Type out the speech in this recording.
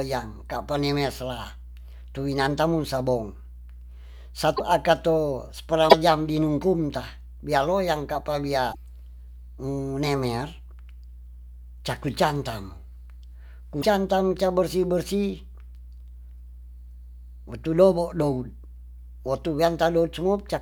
loyang ka'pani miasela tuwinanta mung sabong satu akato seper ampajam dinungkumta bialoyang kapabiya munemer caku cancang kucancang cabersih bersih metudobo dong wetu wiantado smut